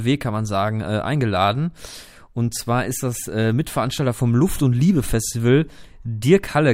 kann man sagen, äh, eingeladen. Und zwar ist das äh, Mitveranstalter vom Luft- und Liebe-Festival Dirk